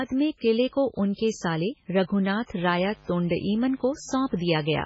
में क़िले को उनके साले रघुनाथ राया तोंडईमन को सौंप दिया गया।